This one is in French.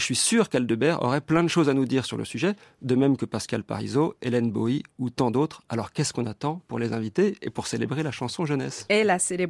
je suis sûr qu'Aldebert aurait plein de choses à nous dire sur le sujet, de même que Pascal Parisot, Hélène Bowie ou tant d'autres. Alors qu'est-ce qu'on attend pour les inviter et pour célébrer la chanson jeunesse Et la